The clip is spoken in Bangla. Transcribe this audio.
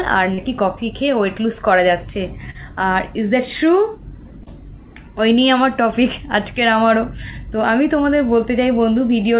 আর নাকি কফি খেয়ে ওয়েট লুজ করা যাচ্ছে আর ইজ দ্যাট শ্রু ওই নিয়ে আমার টপিক আজকের আমারও তো আমি তোমাদের বলতে চাই বন্ধু ভিডিওটা